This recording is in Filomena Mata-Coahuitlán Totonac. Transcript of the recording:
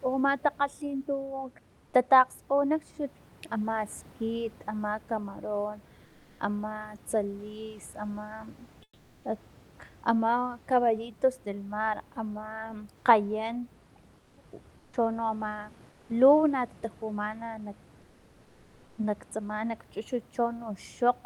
U ama takgalhin tu tataxkgo kchuchut ama skit, ama camaron, ama tsalis, ama k- ama caballitos del mar, ama kgayen, chono ama luw na natatajumana nak nak tsama nak chuchut chono xokg